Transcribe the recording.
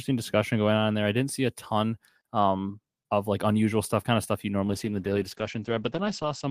discussion going on there. I didn't see a ton, um, of like unusual stuff, kind of stuff you normally see in the daily discussion thread. But then I saw